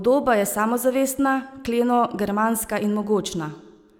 Podoba je samozavestna, kleno germanska in mogočna.